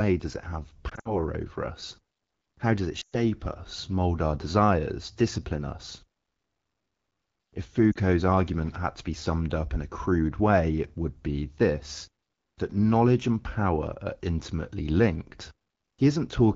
way does it have power over us? How does it shape us, mould our desires, discipline us? If Foucault's argument had to be summed up in a crude way, it would be this that knowledge and power are intimately linked isn't talking